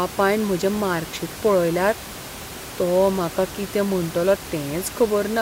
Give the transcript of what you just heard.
बापायन म्हजें मार्कशीट पळयल्यार, तो म्हाका कितें म्हणटलो तेंच खबर